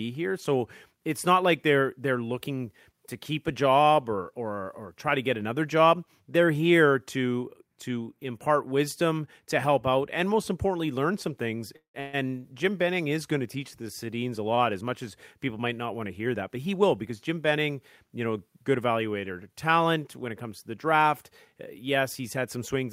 be here, so it's not like they're they're looking to keep a job or or or try to get another job. They're here to to impart wisdom, to help out, and most importantly, learn some things. And Jim Benning is going to teach the Sedins a lot, as much as people might not want to hear that, but he will because Jim Benning, you know, good evaluator talent when it comes to the draft. Uh, yes, he's had some swings